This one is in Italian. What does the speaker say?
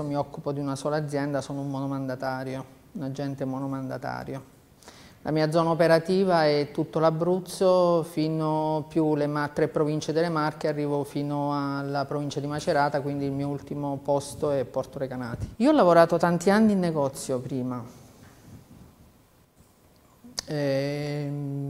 mi occupo di una sola azienda, sono un monomandatario, un agente monomandatario. La mia zona operativa è tutto l'Abruzzo, fino più le tre province delle Marche, arrivo fino alla provincia di Macerata, quindi il mio ultimo posto è Porto Recanati. Io ho lavorato tanti anni in negozio prima. E ehm,